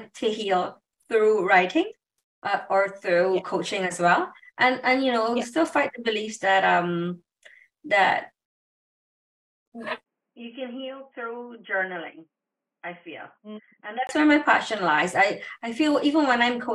to heal through writing uh, or through yeah. coaching as well and and you know yeah. still fight the beliefs that um that you can heal through journaling i feel mm-hmm. and that's where my passion lies i i feel even when i'm